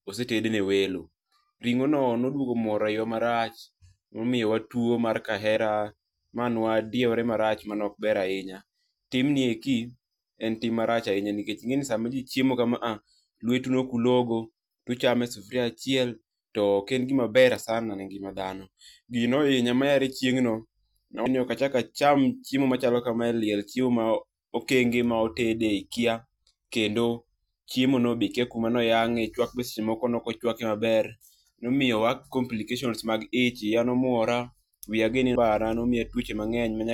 osetedne welo, ringo'no ne oduogo muoro hiwa marach momiyowa tuo mar kahera ma nwadiewore marach mane ok ber ahinya, timni eki en ti marach ahinya nikech inge'ni sama ji chiemo kamaha lwetu nokulogo tuchame e sufuria achiel to ok en gima ber sana ne ngi'ma thano, gino ne ohinya sana ma nawacho ni okachak acham chiemo machalo kama e liel chiemo ma okenge ma otede ikia kendo chiemono be ikia kumano yange' chwak bende seche moko be ne okochwake be maber, nomiyowa complications mag ich, iyanomwora, wiyagini obara nomiya twoche mangeny manyaka